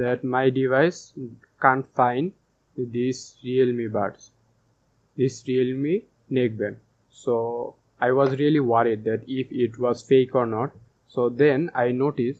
that my device can't find these realme buds this realme neckband so I was really worried that if it was fake or not. So then I noticed